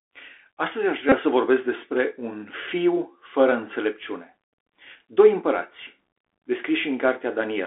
Astăzi aș vrea să vorbesc despre un fiu fără înțelepciune. Doi împărați, descriși în cartea Daniel.